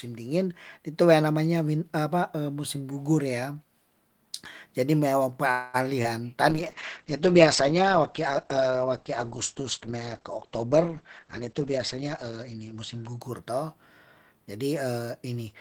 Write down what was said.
musim dingin itu wean namanya apa musim gugur ya, jadi mea wa pa'alian tani itu biasanya waki waki agustus ke mea ke oktober an itu biasanya musim gugur toh, jadi ini